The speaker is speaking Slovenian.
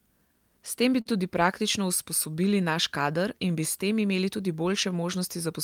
S tem bi tudi praktično usposobili naš kader in bi s tem imeli tudi boljše možnosti